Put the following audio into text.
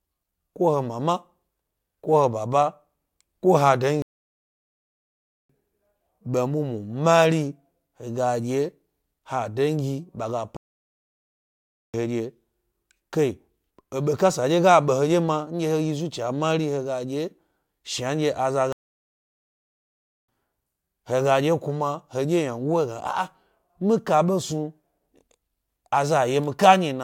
ɓye ha dangi ɓa ga pa hedye.ɓe kasa dye ga ɓe he ɗye ma nɗye he yi zuciya mari, he ga dye shnanɗye aza he ga ɗye kkuma heɗye ynango gna mi kaɓe snu, aza ye mi ka myi na?